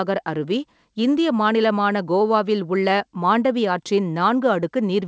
அருவி, இந்திய மாநிலமான கோவாவில் உள்ள மாண்டவி ஆற்றின் நான்கு அடுக்கு